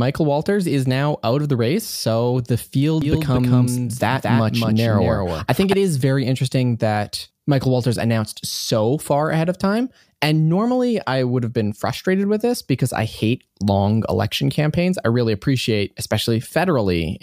Michael Walters is now out of the race, so the field becomes that much narrower. I think it is very interesting that Michael Walters announced so far ahead of time. And normally I would have been frustrated with this because I hate long election campaigns. I really appreciate, especially federally